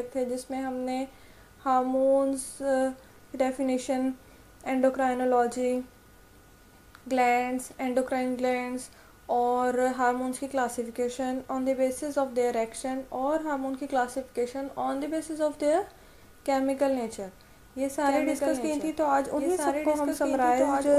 तक थे जिसमें हमने hormones definition endocrinology glands endocrine glands और हार्मोन्स की classification on the basis of their action और हार्मोन की classification on the basis of their chemical nature ये सारे डिस्कस की थी तो आज उन्हीं सबको हम समराइज